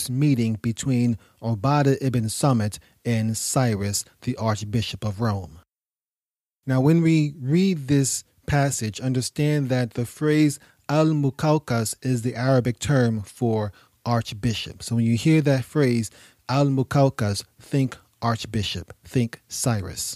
meeting between Obada ibn Samit and Cyrus, the Archbishop of Rome. Now, when we read this passage, understand that the phrase al mukaukas is the Arabic term for archbishop. So when you hear that phrase, Al Mukawkas, think Archbishop, think Cyrus.